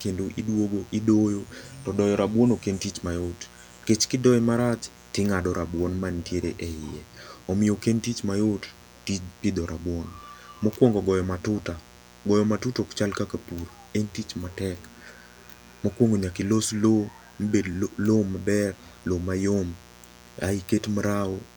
kendo iduogo idoyo to doyo rabuon ok en tich mayot, nikech kidoye marach, ting'ado rabuon manitiere e iye. Omiyo ok en tich mayot pidho rabuon. Mokwongo goyo matuta. Goyo matuta ok chal kaka pur. En tich matek. Mokwongo nyaka ilos lowo mabed lowo maber, lowo mayom ae iket mraw.